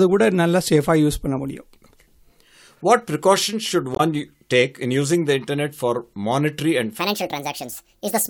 அது கூட நல்லா சேஃபாக யூஸ் பண்ண முடியும் what precautions should one take in using the internet for monetary and financial transactions is the